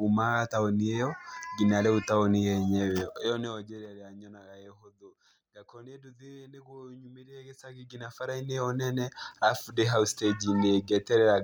kuuma taũni ĩyo nginya rĩu taũni yenyewe. ĩyo nĩyo njĩra ĩrĩa nyonaga ĩĩ ũhũthũ. Ngakuo nĩ nduthi nĩguo ĩnyumĩrie gĩcagi ngina bara-inĩ ĩyo nene. Arabu ndĩ hau stage-inĩ, ngeterera